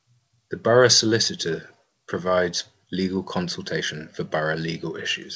The borough solicitor provides legal consultation for borough legal issues.